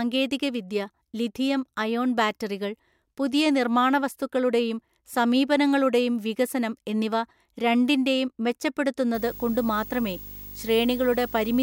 സാങ്കേതികവിദ്യ lithium ion ബാറ്ററികൾ, പുതിയ നിർമ്മാണവസ്തുക്കളുടെയും സമീപനങ്ങളുടെയും വികസനം എന്നിവ രണ്ടിൻ്റെയും മെച്ചപ്പെടുത്തുന്നതു കൊണ്ടുമാത്രമേ ശ്രേണികളുടെ പരിമിതി